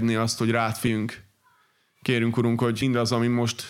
azt, hogy rád figyeljünk, Kérünk, Urunk, hogy mindaz, ami most